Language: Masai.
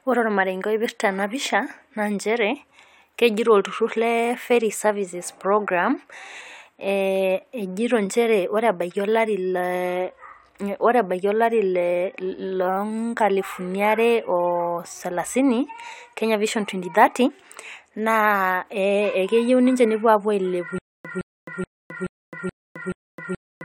Ore ormarenge oipirta ena pisha naa nchere, kejito olturur le ferry services program, chere ore ebaiki olari loonkalifuni are osalasini, kenya vision twenty thirty naa keyieu ninche nepuo ailepunyie ketumoyu